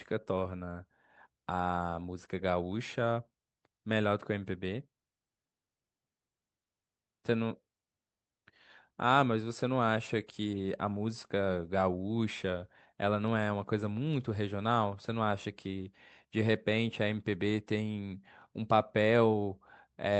torna a música gaúcha melhor do que o MPB? Ah, mas você não acha que a música gaúcha, ela não é uma coisa muito regional? Você não acha que, de repente, a MPB tem um papel eh,